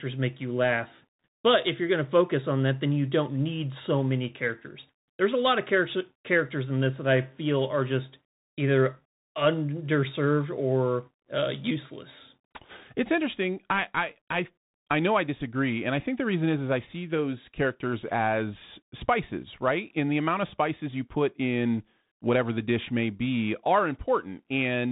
make you laugh. But if you're going to focus on that, then you don't need so many characters. There's a lot of char- characters in this that I feel are just either underserved or uh, useless. It's interesting. I, I, I I know I disagree, and I think the reason is is I see those characters as spices, right? And the amount of spices you put in whatever the dish may be are important. And